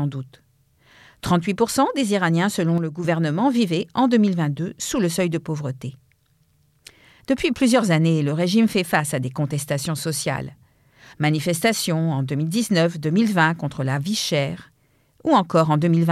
doute. 38% des Iraniens selon le gouvernement vivaient en 2022 sous le seuil de pauvreté. Depuis plusieurs années, le régime fait face à des contestations sociales. Manifestations en 2019-2020 contre la vie chère, ou encore en